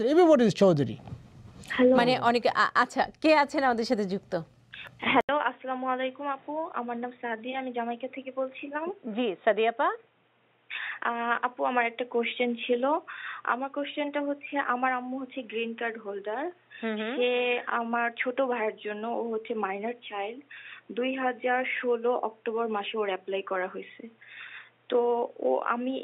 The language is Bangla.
এভরিবডি ইজ চৌধুরী মানে অনেকে আচ্ছা কে আছেন আমাদের সাথে যুক্ত হ্যালো আসসালামু আলাইকুম আপু আমার নাম সাদিয়া আমি জামাইকা থেকে বলছিলাম জি সাদিয়াপা আপু আমার একটা কোশ্চেন ছিল আমার কোশ্চেনটা হচ্ছে আমার আম্মু হচ্ছে গ্রিন কার্ড হোল্ডার সে আমার ছোট ভাইয়ের জন্য ও হচ্ছে মাইনর চাইল্ড দুই হাজার ষোলো অক্টোবর মাসে ওর অ্যাপ্লাই করা হয়েছে তো ও আমি